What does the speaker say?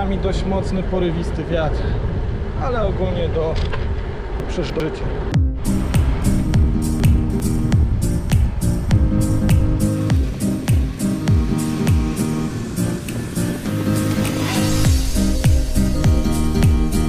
dość mocny, porywisty wiatr, ale ogólnie do, do przeżycia.